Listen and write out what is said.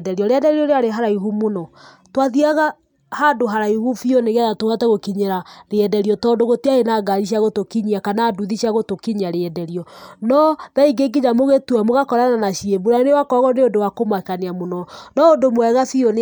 rĩenderio. Rĩenderio rĩarĩ handũ haraihu mũno. Twathiaga handũ haraihu biũ nĩ getha tũhote gũkinyĩra rĩenderio tondũ gũtiarĩ na ngari cia gũtũkinya kana nduthi cia gũtũkinyia rĩenderio.No tha ingĩ nginya mũgĩtua mũgakorana na ciĩmbu na nĩ wakoragũo ũrĩ ũndũ wa kũmakania mũno.No ũndũ mwega biũ nĩ